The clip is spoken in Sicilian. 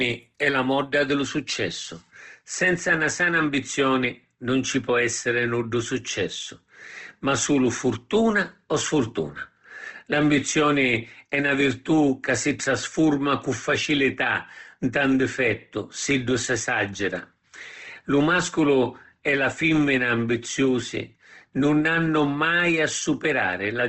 è la modda di lu successu. Senza na sana ambizioni nun ci pò essiri nuddu successu, ma sulu furtuna o sfurtuna. L’ambizioni è na virtù ca si trasfurma cu facilità nta ‘n difettu siddu s’esagira. Lu masculu e la fimmina ambiziusi nun hannu mai a supirare la